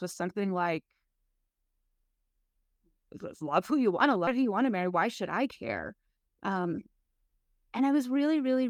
was something like, love who you want to love, who you want to marry. Why should I care? Um, and I was really, really,